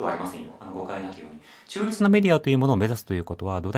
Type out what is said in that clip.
はありませんよ。あの誤解なきように。中立なメディアというものを目指すということは、土台